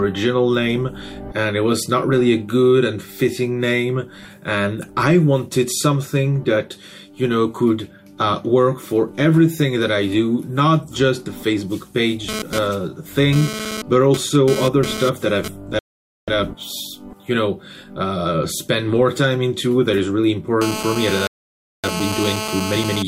original name, and it was not really a good and fitting name. And I wanted something that you know could uh, work for everything that I do, not just the Facebook page uh, thing, but also other stuff that I've that I've you know uh, spend more time into that is really important for me that I've been doing for many many